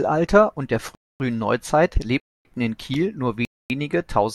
Mittelalter und der frühen Neuzeit lebten in Kiel nur wenige tausend